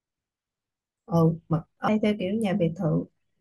ừ mà ờ, thay theo kiểu nhà biệt thự